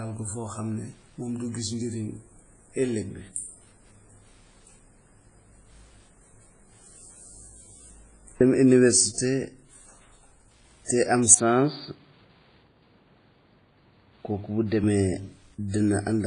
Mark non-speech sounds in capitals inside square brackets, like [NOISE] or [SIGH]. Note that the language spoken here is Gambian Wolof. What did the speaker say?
ko foo xam ne moom du gis njëriñu ëllëg bi. [NOISE] Dem université [NOISE] te am chance kooku bu demee dina ànd